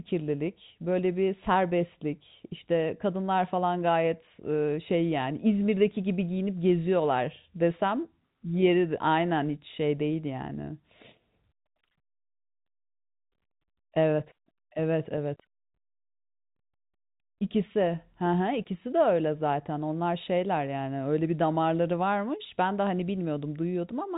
fikirlilik, böyle bir serbestlik, işte kadınlar falan gayet e, şey yani İzmir'deki gibi giyinip geziyorlar desem yeri aynen hiç şey değil yani. Evet, evet, evet. İkisi, hı hı, ikisi de öyle zaten. Onlar şeyler yani öyle bir damarları varmış. Ben de hani bilmiyordum, duyuyordum ama